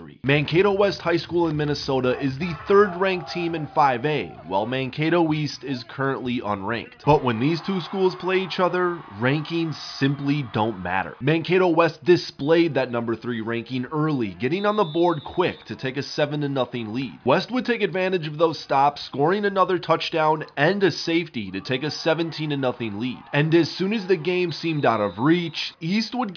Mankato West High School in Minnesota is the third ranked team in 5A, while Mankato East is currently unranked. But when these two schools play each other, rankings simply don't matter. Mankato West displayed that number 3 ranking early, getting on the board quick to take a 7-0 lead lead. West would take advantage of those stops, scoring another touchdown and a safety to take a 17-0 lead. And as soon as the game seemed out of reach, East would